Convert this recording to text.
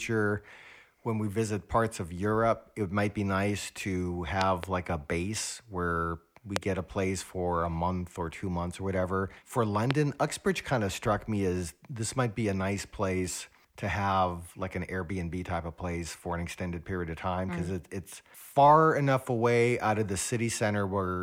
future, when we visit parts of Europe, it might be nice to have like a base where we get a place for a month or two months or whatever. For London, Uxbridge kind of struck me as this might be a nice place to have like an Airbnb type of place for an extended period of time because mm. it, it's far enough away out of the city center where